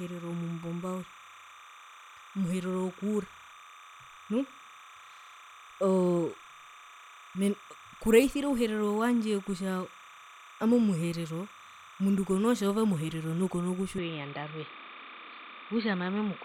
omuherero omumbomba uriri omuherero okuura nu, oo okuraisira ouherero wandje kutja owami omuherero omundu konoo tja ove omuherero nu kona kutjiwa eyanda roye okutja ami owami